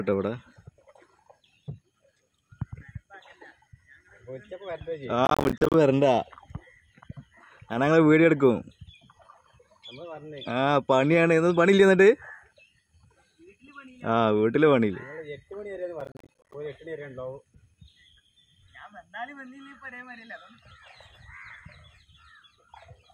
കേട്ടോ ഇവിടെ ആ വിളിച്ചപ്പോ വരണ്ട ഞാനങ്ങനെ വീഡിയോ എടുക്കും ആ പണിയാണ് എന്നും പണിയില്ല എന്നിട്ട് ആ വീട്ടില് പണിയില്ല